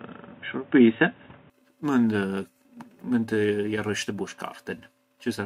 shurbise mënd- mënd jarrësh të bush kartën, çë